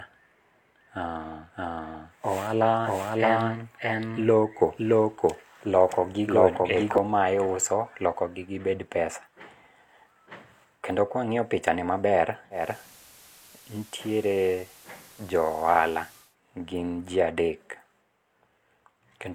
ohala en loko. Loko gigo eko ma iuso, lokogi gibed pesa. Kendo kwang'iyo pichani maber, nitiere jo ohala. Gin ji adek. Kendo